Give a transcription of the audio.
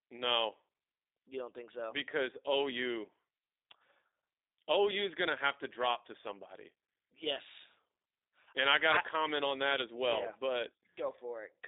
No. You don't think so? Because OU OU's gonna have to drop to somebody. Yes. And I got a comment on that as well. Yeah, but go for it because